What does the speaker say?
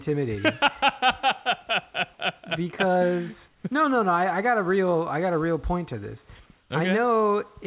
intimidating because no, no, no. I, I, got a real I got a real point to this. Okay. I know